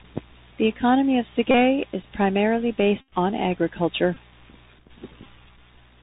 The economy of Sagae is primarily based on agriculture.